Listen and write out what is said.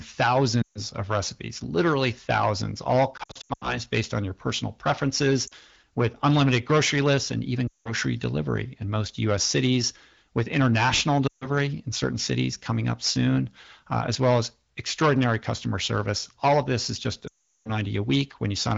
thousands of recipes, literally thousands, all customized based on your personal preferences, with unlimited grocery lists and even grocery delivery in most US cities with international delivery in certain cities coming up soon, uh, as well as extraordinary customer service. All of this is just $1.90 a week when you sign